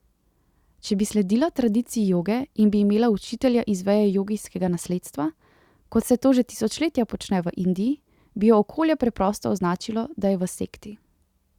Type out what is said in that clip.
Če bi sledila tradiciji joge in bi imela učitelja iz veje jogijskega nasledstva, kot se to že tisočletja počne v Indiji, bi jo okolje preprosto označilo, da je v sekti.